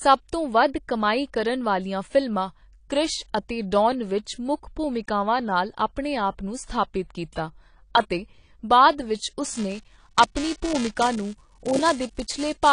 ਸਭ ਤੋਂ ਵੱਧ ਕਮਾਈ ਕਰਨ ਵਾਲੀਆਂ ਫਿਲਮਾਂ ਕ੍ਰਿਸ਼ ਅਤੇ ਡੌਨ ਵਿੱਚ ਮੁੱਖ ਭੂਮਿਕਾਵਾਂ ਨਾਲ ਆਪਣੇ ਆਪ ਨੂੰ ਸਥਾਪਿਤ ਕੀਤਾ, ਅਤੇ ਬਾਅਦ ਵਿੱਚ ਉਸ ਨੇ ਆਪਣੀ ਭੂਮਿਕਾ ਨੂੰ ਉਨ੍ਹਾਂ ਦੇ ਪਿਛਲੇ